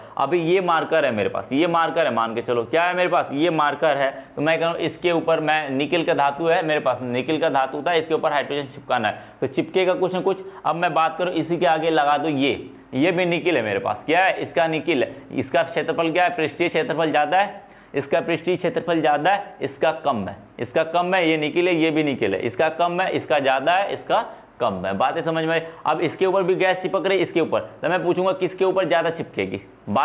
अभी ये मार्कर है मेरे पास ये मार्कर है मान के चलो क्या है मेरे पास ये मार्कर है तो मैं कह रहा हूँ इसके ऊपर मैं निकिल का धातु है मेरे पास निकिल का धातु था इसके ऊपर हाइड्रोजन चिपकाना है तो चिपके का कुछ ना कुछ अब मैं बात करूँ इसी के आगे लगा दो ये ये भी निकिल है मेरे पास क्या है इसका निकिल है इसका क्षेत्रफल क्या है पृष्ठीय क्षेत्रफल ज़्यादा है इसका पृष्ठीय क्षेत्रफल ज़्यादा है इसका कम है इसका कम है ये निकिल है ये भी निकिल है इसका कम है इसका ज़्यादा है इसका कम है बातें समझ में अब इसके ऊपर भी गैस चिपक रही इसके ऊपर तो मैं पूछूंगा किसके ऊपर ज़्यादा चिपकेगी